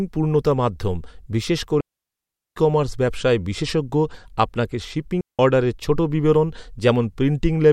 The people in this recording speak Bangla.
পূর্ণতা মাধ্যম, বিশেষ করে কমার্স ব্যবসায় বিশেষজ্ঞ, আপনাকে শিপিং অর্ডারের ছোট বিবরণ, যেমন প্রিন্টিং